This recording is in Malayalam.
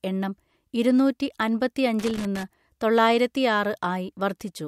എണ്ണം ഇരുന്നൂറ്റി അൻപത്തിയഞ്ചിൽനിന്ന് തൊള്ളായിരത്തിയാറ് ആയി വർധിച്ചു